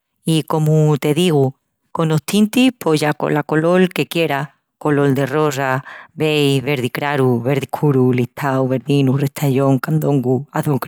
I comu te digu, conos tintis pos ya la colol que quieras: colol-de-rosa, beis, verdi craru, verdi escuru, listau, verdinu, restrallón, candongu, azul